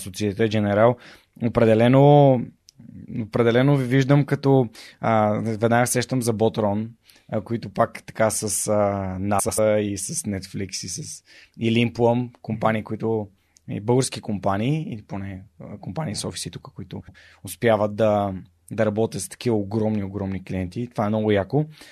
Societe General, определено, определено ви виждам като, а, веднага сещам за Ботрон, а, които пак така с а, NASA и с Netflix и с Илин компании, които и български компании, или поне компании с офиси тук, които успяват да, да работят с такива огромни, огромни клиенти. Това е много яко.